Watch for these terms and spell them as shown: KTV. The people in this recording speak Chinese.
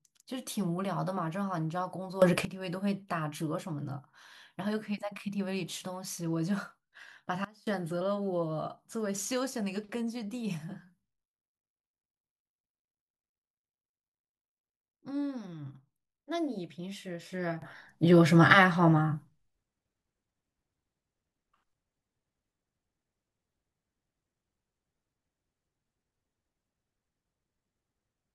就是挺无聊的嘛，正好你知道工作日 KTV 都会打折什么的，然后又可以在 KTV 里吃东西，我就 把它选择了我作为休闲的一个根据地。嗯，那你平时是有什么爱好吗？